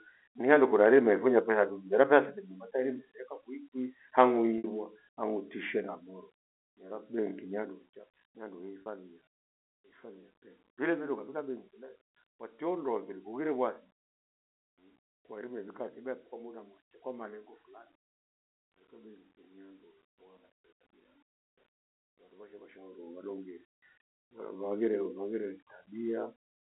ni handu kura rimevunya petha du mira petha tajima tairi nireka kwikwi hang'wi ighwa hang'u tishiwe na moro. Mira kubenki ni handu wecha ni handu wehifadhia- hefadhia petha. Vilevile ukafika benki le wationdoa mfiri kughirwe gwathi kwairima uvika akiba epho kwa muda mwacha kwa malengo fulani henachio benki ni handu hemboa nakriretha bihandu hecha vandu vache vashighoru vandumbie vaghire vaghire itabia